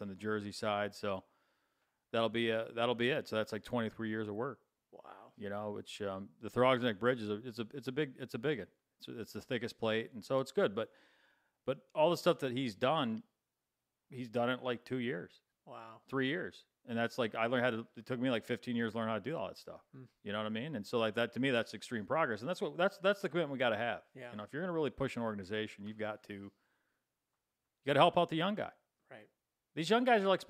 on the Jersey side. So that'll be a, uh, that'll be it. So that's like 23 years of work. Wow. You know, which um, the Throgs Neck Bridge is a, it's a it's a big it's a big one. It's, it's the thickest plate, and so it's good. But but all the stuff that he's done, he's done it like two years. Wow. Three years. And that's like I learned how to it took me like 15 years to learn how to do all that stuff. Mm. You know what I mean? And so like that to me that's extreme progress. And that's what that's that's the commitment we got to have. Yeah. You know, if you're going to really push an organization, you've got to you got to help out the young guy. Right. These young guys are like